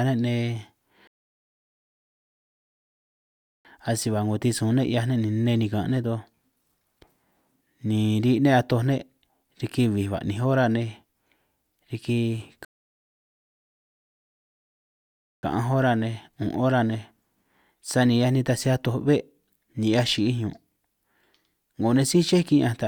ne' nej, asi ba 'ngo tisun ne' 'hiaj ne' ni nne nikan ne' toj, ni ri' ne' atoj riki bbij ba'ninj ora nej riki ka'anj ora nej, 'un' ora nej sani hiaj nitaj si atoj be'e' ni 'hiaj chi'ij ñun', 'ngo nej sí ché ki'ñanj